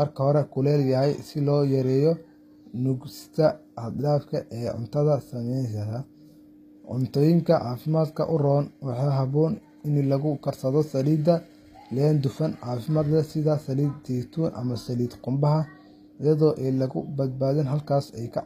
marka hore kulul yahay, si loo yareeyo nuugista xad-dhaafka ah ee cuntadu sameyso. Cuntooyinka caafimaadka u roon waxaa habboon in lagu karsado saliidaha leh dufan caafimaad leh sida saliid saytuun ama saliid qumbaha, iyadoo aan laga badin. Habkaas ayaa kaa